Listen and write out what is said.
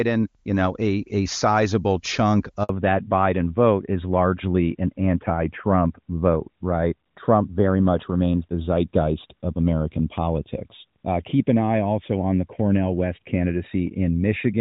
Biden, you know, a, a sizable chunk of that Biden vote is largely an anti Trump vote, right? Trump very much remains the zeitgeist of American politics. Uh, keep an eye also on the Cornel West candidacy in Michigan,